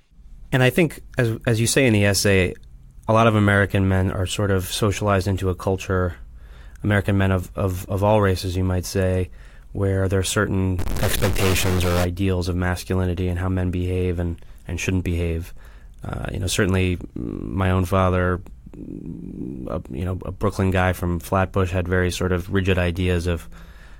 And I think as as you say in the essay, a lot of American men are sort of socialized into a culture, American men of of, of all races, you might say. Where there are certain expectations or ideals of masculinity and how men behave and, and shouldn't behave. Uh, you know, certainly mm, my own father a, you know a Brooklyn guy from Flatbush had very sort of rigid ideas of